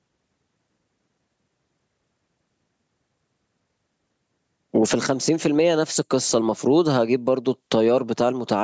وفي الخمسين في المية نفس القصة المفروض هجيب برضو التيار بتاع المتعادل